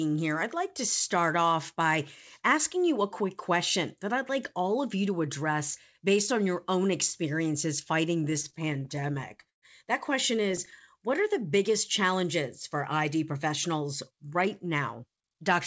here. I'd like to start off by asking you a quick question that I'd like all of you to address based on your own experiences fighting this pandemic. That question is What are the biggest challenges for ID professionals right now? Dr.